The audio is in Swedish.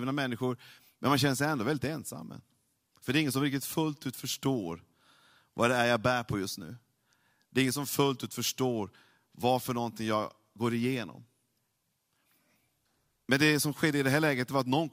av människor, men man känner sig ändå väldigt ensam. För det är ingen som riktigt fullt ut förstår vad det är jag bär på just nu. Det är ingen som fullt ut förstår vad för någonting jag går igenom. Men det som skedde i det här läget var att någon